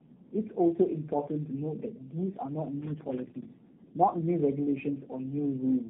it's also important to note that these are not new policies not new regulations or new rules